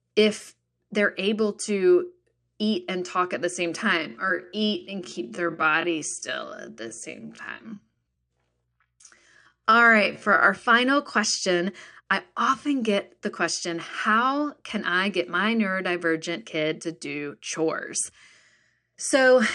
if they're able to eat and talk at the same time or eat and keep their body still at the same time. All right, for our final question, I often get the question how can I get my neurodivergent kid to do chores? So,